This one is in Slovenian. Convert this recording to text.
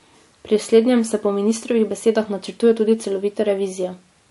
Pri slednjem se po ministrovih besedah načrtuje tudi celovita revizija.